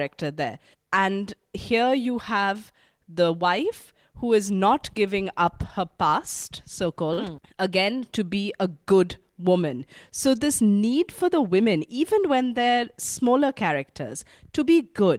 character there. And here you have the wife who is not giving up her past, so called, mm. again, to be a good woman. So, this need for the women, even when they're smaller characters, to be good,